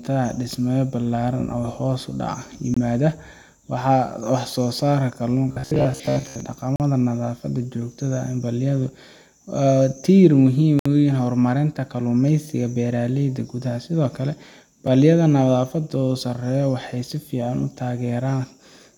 keentaa dhimasho ballaaran iyo hoos u dhac ku yimaada waxsoosaarka kalluunka. Sidaas darteed, dhaqanka nadaafadda joogtada ah ee balliyada waa tiir muhiim u ah horumarinta kalluumaysiga beeraleyda gudaha. Sidoo kale, balliyada nadaafaddoodu sarreyso waxay si fiican u taageeraan